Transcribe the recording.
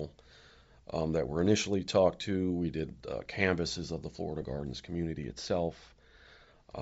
um, that were initially talked to. We did uh, canvases of the Florida Gardens community itself,